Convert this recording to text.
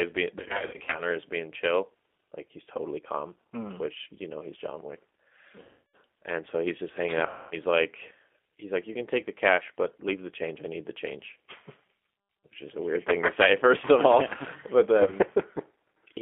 is being the guy at the counter is being chill, like he's totally calm, mm. which you know he's John Wick. Mm-hmm. And so he's just hanging out, he's like, he's like, you can take the cash, but leave the change. I need the change, which is a weird thing to say, first of all. but then